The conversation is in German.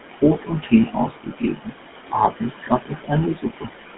Brot und Tee ausgegeben, abends gab es eine Suppe.